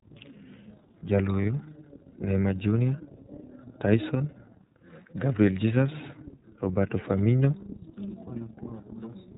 Joloyo: Neymar Jr (Paris St-Germain), Taison (Shakhtar Donetsk), Gabriel Jesus (Manchester City), Roberto Firmino (Liverpool)